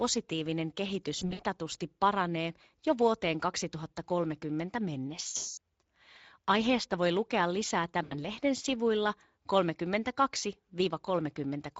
positiivinen kehitys mitatusti paranee jo vuoteen 2030 mennessä. Aiheesta voi lukea lisää tämän lehden sivuilla